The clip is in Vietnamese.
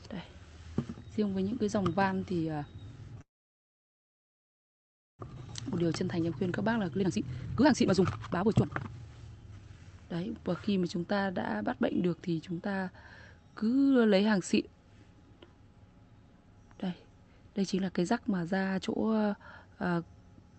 Đây, riêng với những cái dòng van thì... Uh, một điều chân thành em khuyên các bác là cứ lên hàng xịn cứ hàng xịn mà dùng báo vừa chuẩn đấy và khi mà chúng ta đã bắt bệnh được thì chúng ta cứ lấy hàng xịn đây đây chính là cái rắc mà ra chỗ à,